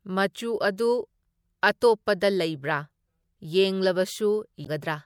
ꯃꯆꯨ ꯑꯗꯨ ꯑꯇꯣꯞꯄꯗ ꯂꯩꯕ꯭ꯔꯥ ꯌꯦꯡꯂꯕꯁꯨ ꯌꯥꯒꯗ꯭ꯔꯥ?